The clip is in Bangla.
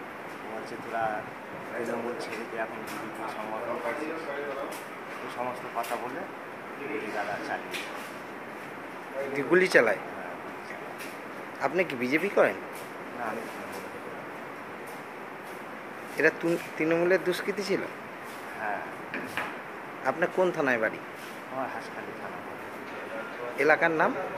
বলছে তোরা তৃণমূল ছেড়ে দিয়ে এখন বিজেপি সমর্থন করছিস সমস্ত কথা বলে দাদা চালিয়ে গুলি চালায় আপনি কি বিজেপি করেন এটা তৃণমূলের দুষ্কৃতি ছিল হ্যাঁ। আপনার কোন থানায় বাড়ি এলাকার নাম